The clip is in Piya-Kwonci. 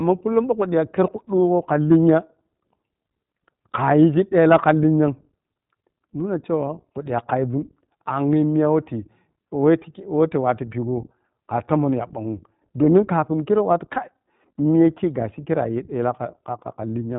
amma mah kullum kha dig kheri kuƌogho kha lenga khajiji nek kha lenya’m nunoh cewa khe ƌiya khe zun angyi miya woh ti weh ti weha watu pigho kha tomon ya ɓongzun domin kafin kerrei wattu kaii miya kei gashi kerrei aryiji dela kha-kha-khe linya’m